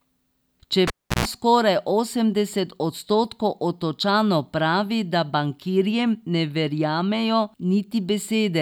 Čeprav skoraj osemdeset odstotkov Otočanov pravi, da bankirjem ne verjamejo niti besede.